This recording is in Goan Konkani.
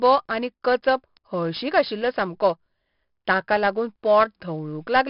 आनी कचप हळशिक आशिल्लो सामको, ताका लागून पोट धवळूंक लागलें